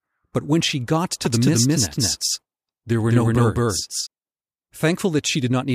But when she got to the mist nets, there were no birds. Thankful that she did not need